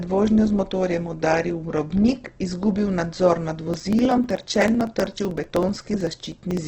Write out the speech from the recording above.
vožnjo z motorjem udaril v robnik, izgubil nadzor nad vozilom ter čelno trčil v betonski zaščitni